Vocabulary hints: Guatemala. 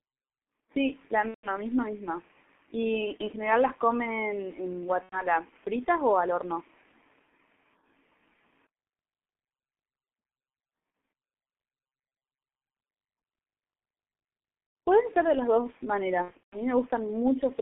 Sí, la misma, misma. Y en general las comen en Guatemala, fritas o al horno. Pueden ser de las dos maneras. A mí me gustan mucho